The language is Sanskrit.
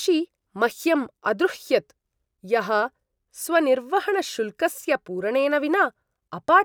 मह्यम् अद्रुह्यत् यः स्वनिर्वहणशुल्कस्य पूरणेन विना